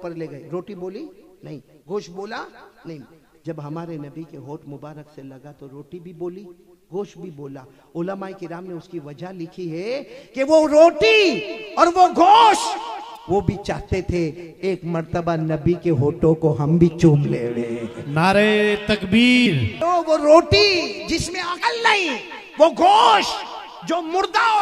ऊपर ले गए रोटी बोली नहीं गोश्त बोला नहीं जब हमारे नबी के होठ मुबारक से लगा तो रोटी भी बोली गोश भी बोला ओलामा राम ने उसकी वजह लिखी है कि वो रोटी और वो गोश वो भी चाहते थे एक मर्तबा नबी के होठों को हम भी चूम ले नारे तकबीर तो वो रोटी जिसमें अकल नहीं वो गोश जो मुर्दा हो